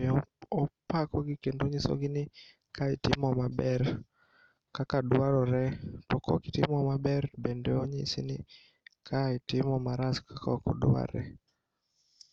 opakogi kendo onyisogi ni kae itimo maber kaka dwarore. To kokitimo maber bende onyisini kae itimo marach kakokdwarre.